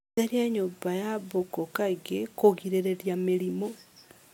Theria nyũmba ya mbũkũ kaingĩ kũgirĩrĩria mĩrimũ